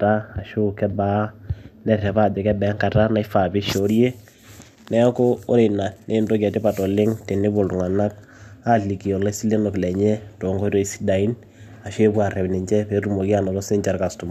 ashu nerrep ajo kebaa enkata nifaa pee ishoorie. Niaku ore ina naa entoki e tipat oleng tenepuo iltung`anak aalikio ilaisilenok lenye too nkoitoi sidain ashu epuo aarrep ninche pee etumoki aanoto sii ninche ir customer